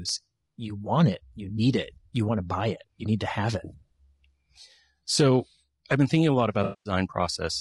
you want it, you need it, you want to buy it, you need to have it. So I've been thinking a lot about design process